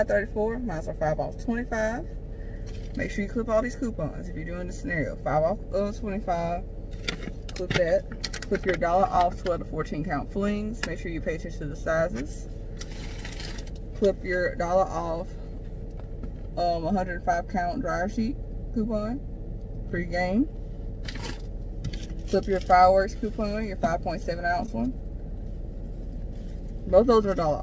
25.34 minus our 5 off 25 Make sure you clip all these coupons if you're doing the scenario. 5 off of 25, clip that. Clip your dollar off 12 to 14 count flings. Make sure you pay attention to the sizes. Clip your dollar off um, 105 count dryer sheet coupon, free Gain. Clip your fireworks coupon, your 5.7 ounce one. Both those are dollar